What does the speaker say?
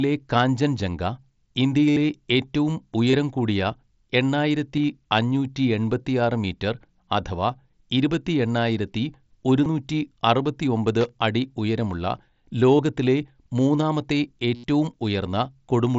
കാഞ്ചൻജംഗ, ഇന്ത്യയിലെ ഏറ്റവും ഉയരം കൂടിയ എണ്ണായിരത്തി അഞ്ഞൂറ്റിയെൺപത്തിയാറ് മീറ്റർ അഥവാ ഇരുപത്തിയെണ്ണായിരത്തി ഒരുന്നൂറ്റി അറുപത്തിയൊമ്പത് അടി ഉയരമുള്ള ലോകത്തിലെ മൂന്നാമത്തെ ഏറ്റവും ഉയർന്ന